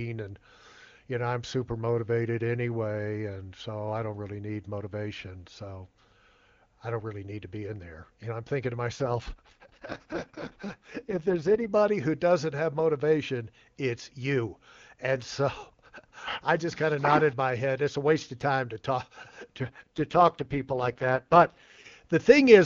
and you know, I'm super motivated anyway, and so I don't really need motivation. So I don't really need to be in there. You know, I'm thinking to myself, if there's anybody who doesn't have motivation, it's you. And so I just kind of nodded my head. It's a waste of time to talk to, to talk to people like that. But the thing is,